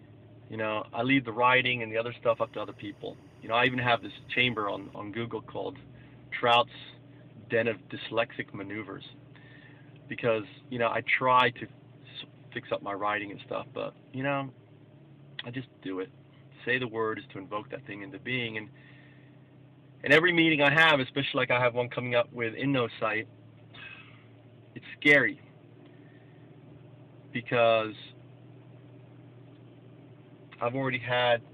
You know, I leave the writing and the other stuff up to other people. You know, I even have this chamber on on Google called Trout's Den of Dyslexic Maneuvers because you know I try to fix up my writing and stuff. But you know, I just do it. Say the word is to invoke that thing into being. And and every meeting I have, especially like I have one coming up with InnoSight, it's scary because I've already had